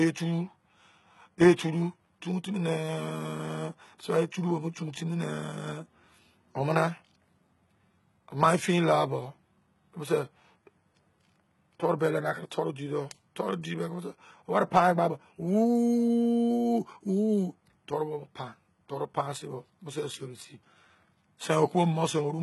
a turu tun timinee mise bra a turu wo mo tun timi nee o mene ma fin la bo kemese toro bele ka toro di dou toro di de keme si were pai e be bo me wuu wuu toro bo pai toro pai sin bo keme se seri sin se okubo mosin oru